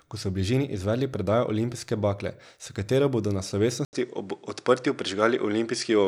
ko so v bližini izvedli predajo olimpijske bakle, s katero bodo na slovesnosti ob odprtju prižgali olimpijski